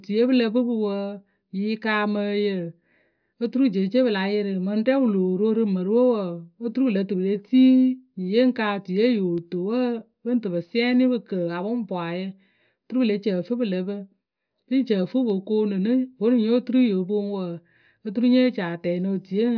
otuie pǝ lǝ pɨ pɨ wǝǝ, yǝ yǝ kaamǝ ǝyǝ? Oturu jeece pǝ la yɩrɩ mǝŋ rɛ wǝ loo ro rǝ mǝrǝ we wǝǝ oturu pǝ lǝ tɨ pǝ le tii nyiye ŋ kaa otuuie yoo to wǝǝ, pǝ ŋ tɨ pǝ siɛnɩ pǝ kǝ apʊŋpwaayǝ oturu pǝ le ci ǝ fǝ pǝ lǝ pǝ. Pǝ ŋ ci ǝ fǝ pǝ po koonu nɨ. Vonuŋ nyo turu yo poŋ wǝǝ, oturu nye ci a tɛɛnɩ otuie ǝŋ